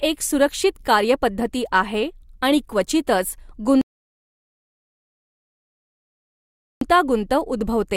एक सुरक्षित कार्यपद्धती आहे आणि क्वचितच गुंतागुंत उद्भवते.